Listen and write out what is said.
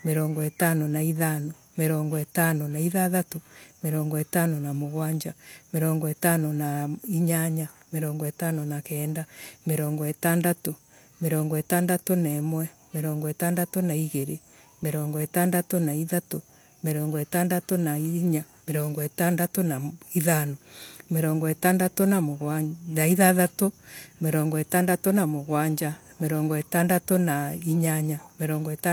Mirongo itano na ithano. mirongo itano na ithathatu. mirongo itano na mugwanja. mirongo itano na kenda mirongo itano na kenda. mirongo itandatu. mirongo itandatu na imwe. mirongo itandatu na igiire. mirongo itandatu na ithatu. mirongo itandatu na inya. mirongo itandatu na ithano. mirongo itandatu na ithathatu. miringo ithathatu na mugwanja. mirongo ithathatu na inyanya. mirongo